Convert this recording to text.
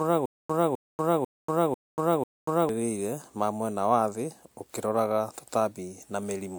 makũrĩrĩĩre ma mwena wa thĩ ũkĩroraga tũtambĩ na mĩrĩmũ